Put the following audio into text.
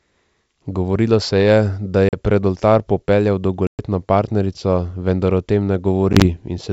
Govorilo se je, da je pred oltar popeljal dolgoletno partnerico, vendar o tem ne govori in se